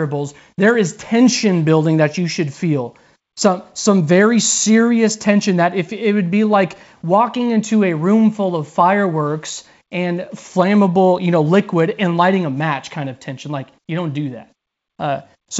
parables. There is tension building that you should feel. Some, some very serious tension that if it would be like walking into a room full of fireworks and flammable, you know, liquid and lighting a match kind of tension. Like you don't do that. Uh, so